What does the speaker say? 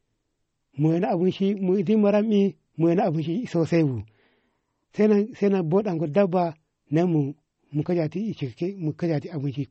mu wena abinci mu din marayi mu weina abinci sosaai bu sai na budan ko dabba namu mu kayati abinci